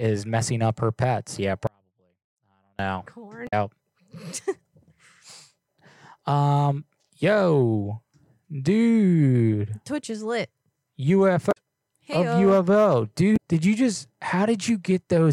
is messing up her pets. Yeah, know. Corn. Yep. um, yo, dude. Twitch is lit. UFOs of oh. UFO, Did you just? How did you get those?